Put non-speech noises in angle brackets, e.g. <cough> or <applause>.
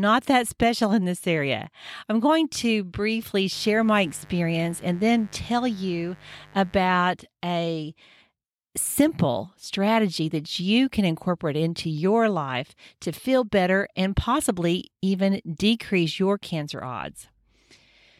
not that <laughs> special in this area. I'm going to briefly share my experience and then tell you about a simple strategy that you can incorporate into your life to feel better and possibly even decrease your cancer odds.